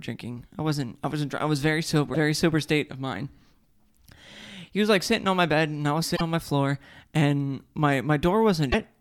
drinking. I wasn't. I wasn't. I was very sober very sober state of mind. He was like sitting on my bed, and I was sitting on my floor, and my my door wasn't